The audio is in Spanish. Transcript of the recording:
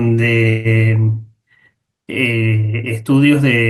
donde eh, estudios de